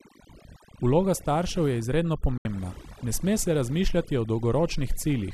Vloga staršev je izredno pomembna: "Ne sme se razmišljati o dolgoročnih ciljih.